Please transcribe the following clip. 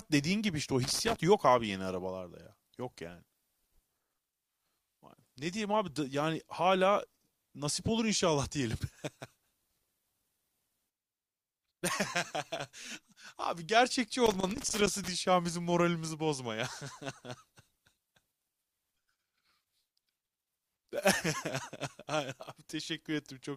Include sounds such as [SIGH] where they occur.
dediğin gibi işte o hissiyat yok abi yeni arabalarda ya. Yok yani. Ne diyeyim abi yani hala nasip olur inşallah diyelim. [LAUGHS] Abi gerçekçi olmanın hiç sırası değil şu an bizim moralimizi bozma ya. [LAUGHS] Aynen Abi teşekkür ettim. Çok